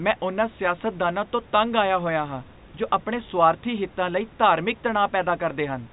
ਮੈਂ ਉਨ੍ਹਾਂ ਸਿਆਸਤਦਾਨਾਂ ਤੋਂ ਤੰਗ ਆਇਆ ਹੋਇਆ ਹਾਂ ਜੋ ਆਪਣੇ ਸੁਆਰਥੀ ਹਿੱਤਾਂ ਲਈ ਧਾਰਮਿਕ ਤਣਾਅ ਪੈਦਾ ਕਰਦੇ ਹਨ।